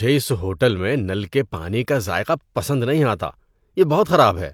اس hotel میں نل کے پانی کا ذائقہ پسند نہیں آتا، یہ بہت خراب ہے۔